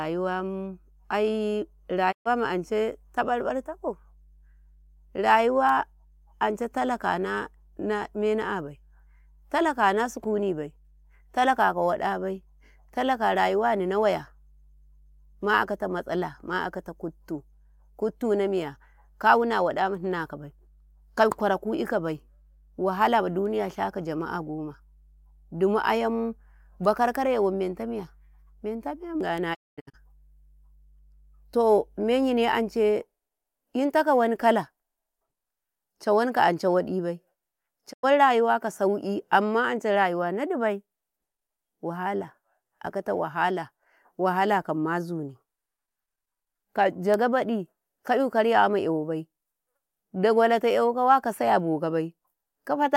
rayuwa ai rayuwa ma anca taƃarƃar takau rayuwa anca talakana na mena'abai talaka na sukunibai, talaka ka waɗabai, talaka rayuwani na waya ma'akata matsala, ma'ataka kuttu, kuttu na miya ka wuna waɗa ma Nninakabai kai ƙwaraku ikabai wahalama duniya shaka jama'ah goma dum ayam bakar-kare wan menta miya, menta me miya ni ina to menyi ance yintakau wani kala cawan ka anca waɗibai, cawan rayuwa ka sauki amma anca rayuwa nadibai wahala akata wahala, wahakam mazuni ka jaga baɗi ka'yu karyawa ma”yawabai dagwalo ta 'yawowka wa kasai abokabai kafata